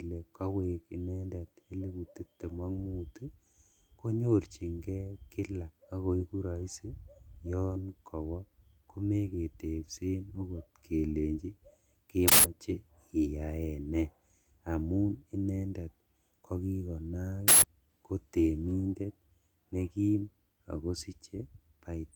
kele kowek inendet elipu tiptem ok mut ii konyorjingee kila ok koiku roisi yon kowo komeketepsen okot kelenji kemoche iyaen nee amun inendet kokikonaak ii ako temindet nekim akosiche baita